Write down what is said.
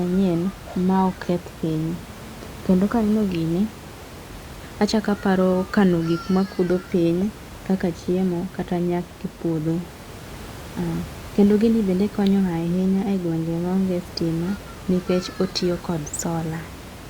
manyien ma ok keth piny. Kendo kaneno gini, achak aparo kano gik mapudho piny kaka chiemo kata puodho a kendo gini bende konyo ahinya e gwenge maonge stima nikech otiyo kod sola